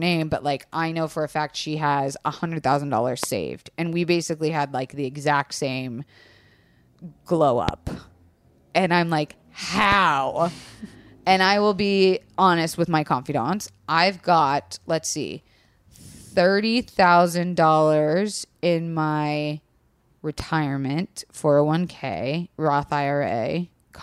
name, but like I know for a fact she has a hundred thousand dollars saved, and we basically had like the exact same glow up, and I'm like, how? and I will be honest with my confidants. I've got, let's see, $30,000 in my retirement 401k, Roth IRA